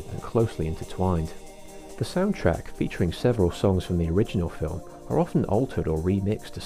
and closely intertwined. The soundtrack, featuring several songs from the original film, are often altered or remixed to